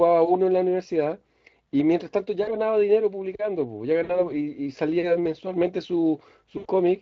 ocupaba uno en la universidad. Y mientras tanto ya ganaba dinero publicando, po, ya y, y salía mensualmente su, sus cómics.